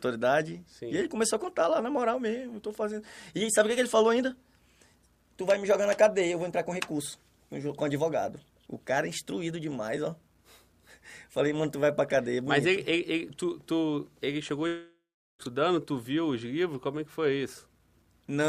autoridade. Sim. E ele começou a contar lá, na moral mesmo, eu tô fazendo. E sabe o que ele falou ainda? Tu vai me jogar na cadeia, eu vou entrar com recurso, com advogado. O cara é instruído demais, ó. Falei, mano, tu vai pra cadeia. É bonito. Mas ele, ele, ele, tu, tu, ele chegou a estudando, tu viu os livros? Como é que foi isso?